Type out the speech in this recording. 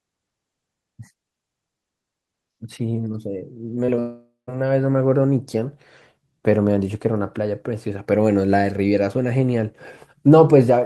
sí, no sé, me lo una vez, no me acuerdo ni quién, pero me han dicho que era una playa preciosa, pero bueno, la de Riviera suena genial. No, pues ya,